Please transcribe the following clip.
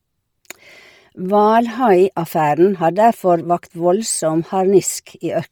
Hvalhaiaffæren har derfor vakt voldsom harnisk i